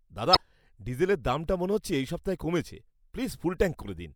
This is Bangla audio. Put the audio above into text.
দাদা, ডিজেলের দামটা মনে হচ্ছে এই সপ্তাহে কমেছে। প্লিজ ফুল ট্যাঙ্ক করে দিন।